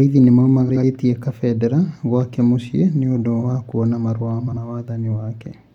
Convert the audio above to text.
Borithi nĩmaumagarĩtie Kabendera gwake mũcĩi nĩũndũ wa kũona marũa ma wathani wake